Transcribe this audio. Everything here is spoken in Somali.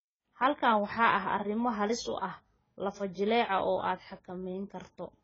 Halkan waxaa ah arrimo halis u ah lafo-jileeca oo aad xakamayn karto.